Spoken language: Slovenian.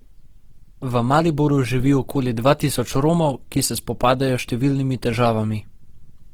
V Mariboru živi okoli dva tisoč Romov, ki se spopadajo s številnimi težavami.